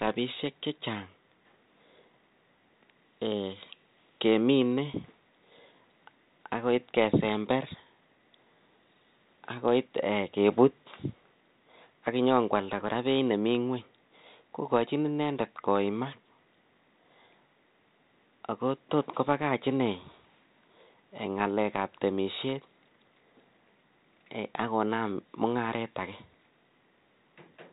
rabisiek che chang kimine ak koit kesember, ak koit kebut, ak inyokoalda kora beit nemi ng'weny kogochin inendet koimak ago tot kobakach ine ngalekab temisiet ak konam mung'aret age.